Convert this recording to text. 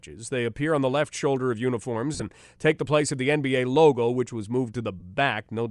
They appear on the left shoulder of uniforms and take the place of the NBA logo, which was moved to the back, no